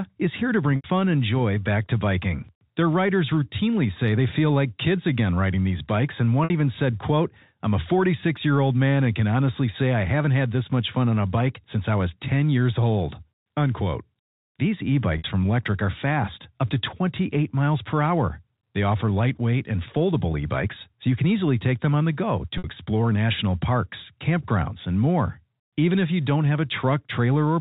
is here to bring fun and joy back to biking. Their riders routinely say they feel like kids again riding these bikes, and one even said, quote, I'm a 46 year old man and can honestly say I haven't had this much fun on a bike since I was 10 years old, unquote. These e bikes from Lectric are fast, up to 28 miles per hour. They offer lightweight and foldable e bikes, so you can easily take them on the go to explore national parks, campgrounds, and more. Even if you don't have a truck, trailer, or